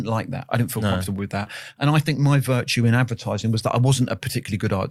like that. I didn't feel no. comfortable with that. And I think my virtue in advertising was that I wasn't a particularly good art